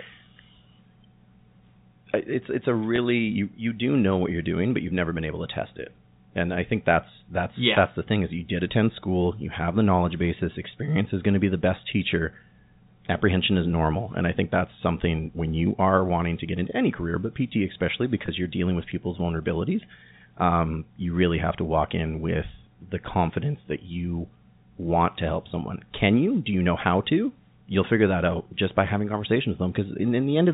It's it's a really you you do know what you're doing, but you've never been able to test it. And I think that's that's yeah. that's the thing is you did attend school, you have the knowledge basis, experience is going to be the best teacher, apprehension is normal. And I think that's something when you are wanting to get into any career, but PT especially, because you're dealing with people's vulnerabilities, um, you really have to walk in with the confidence that you want to help someone. Can you? Do you know how to? You'll figure that out just by having conversations with them. Because in, in the end of